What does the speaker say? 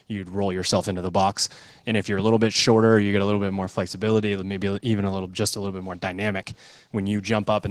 you'd roll yourself into the box. And if you're a little bit shorter, you get a little bit more flexibility, maybe even a little, just a little bit more dynamic. When you jump up and